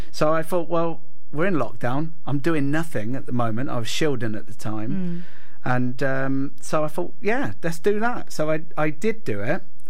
So I thought, well, we're in lockdown. I'm doing nothing at the moment. I was shielding at the time. Mm. And um, so I thought, yeah, let's do that. So I, I did do it.